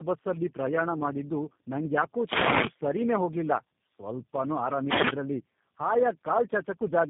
ಬಸ್ಸಲ್ಲಿ ಪ್ರಯಾಣ ಮಾಡಿದ್ದು ನಂಗ್ಯಾಕೋ ಚೂರೂ ಸರಿನೇ ಹೋಗ್ಲಿಲ್ಲ, ಸ್ವಲ್ಪನೂ ಆರಾಮಿಲ್ಲ ಅದ್ರಲ್ಲಿ, ಹಾಯಾಗ್ ಕಾಲ್ ಚಾಚಕ್ಕೂ ಜಾಗ